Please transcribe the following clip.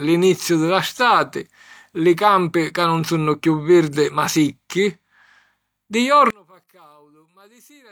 l'iniziu di la stati, li campi ca nun sunnu chiù virdi ma sicchi; di jornu fa càudu ma di sira